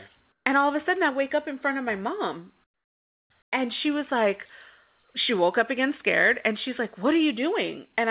And all of a sudden, I wake up in front of my mom, and she was like, she woke up again scared, and she's like, "What are you doing?" And I said,